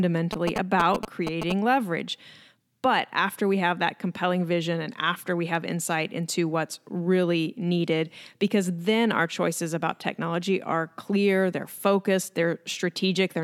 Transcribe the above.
fundamentally about creating leverage. But after we have that compelling vision and after we have insight into what's really needed, because then our choices about technology are clear, they're focused, they're strategic, they're